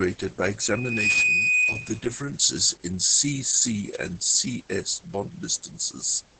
by examination of differences in C-C and C-S bond distances.